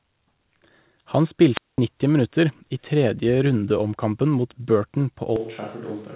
Han spilte 90 minutter i 3. runde-omkampen mot Burton på Old Trafford onsdag.